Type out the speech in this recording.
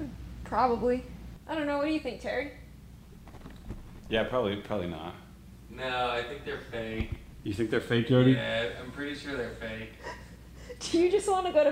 probably. I don't know. What do you think, Terry? Yeah, probably, probably not. No, I think they're fake. You think they're fake, Jody? Yeah, I'm pretty sure they're fake. Do you just want to go to